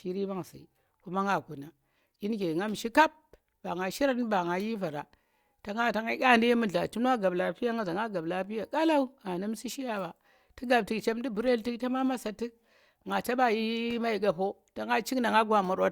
ashiiri bang, si kuma nga kuna ɗyi nu̱ ke gham shi kap ba nga shiran ba nga yi vara ta nga ɓa tang yi gaandi ye mu̱dlaa tu̱na gap lapiya nga za nga gap lapiya kalau aanum su̱ shiya ɓa, tu̱ gap tu̱k chem nɗu̱ mbu̱ryel tu̱k chema masa tu̱k nga taɓa yi maikafo tanga ching na nga gwa mor ɓa